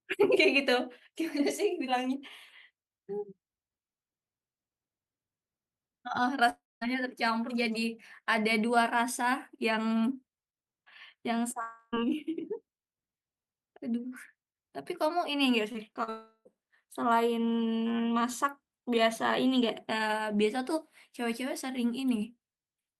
kayak gitu gimana sih bilangnya Heeh, rasa tangannya tercampur jadi ada dua rasa yang yang saling aduh tapi kamu ini enggak sih kalau selain masak biasa ini enggak eh, biasa tuh cewek-cewek sering ini